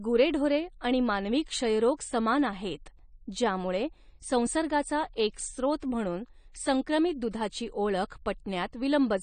गुरेढोरे आणि मानवी क्षयरोग समान आहेत, ज्यामुळे संसर्गाचा एक स्त्रोत म्हणून संक्रमित दुधाची ओळख पटण्यात विलंब